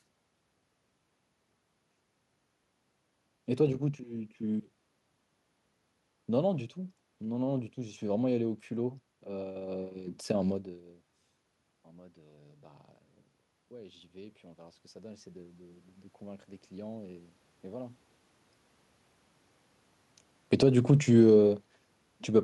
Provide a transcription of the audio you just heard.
Et toi du coup tu, tu... Non, non, du tout. Non, non, du tout, j'y suis vraiment y allé au culot. Euh, tu sais, en mode, euh, en mode euh, bah euh, ouais, j'y vais, puis on verra ce que ça donne. J'essaie de, de, de convaincre des clients et, et voilà. Et toi du coup tu, euh, tu peux